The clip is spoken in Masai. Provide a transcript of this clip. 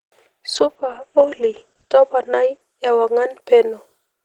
supa olly topanai ewangan peno